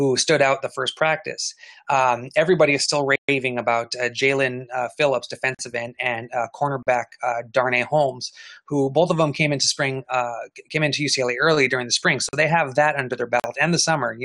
who stood out the first practice. Um, everybody is still raving about uh, Jaelan uh, Phillips, defensive end, and uh, cornerback uh, Darnay Holmes, who both of them came into spring, uh, came into UCLA early during the spring. So they have that under their belt and the summer. You